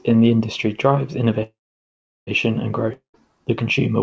in the industry drives innovation and growth. The consumer